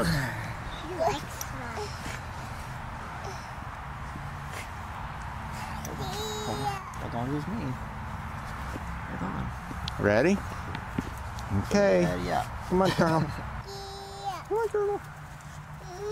likes that. Hold on. Hold on. Hold on me. Hold on. Ready? Okay. Uh, yeah. Come on, Colonel. yeah. Come on, Colonel. Mm